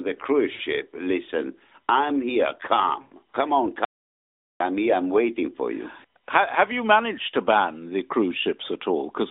the cruise ship. Listen, I'm here, come. Come on, come I'm here, I'm waiting for you. Have you managed to ban the cruise ships at all? Because